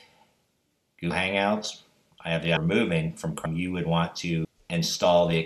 Google Hangouts, I have the removing from Chrome. You would want to install the